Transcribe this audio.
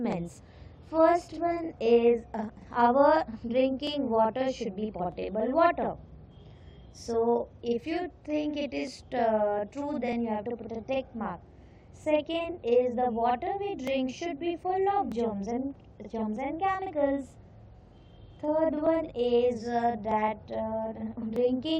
First one is uh, our drinking water should be potable water. So if you think it is uh, true then you have to put a tick mark. Second is the water we drink should be full of germs and germs and chemicals third one is uh, that uh, drinking